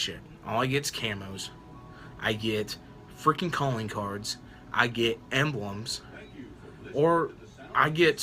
shit. All I get is camos. I get freaking calling cards. I get emblems. Or I get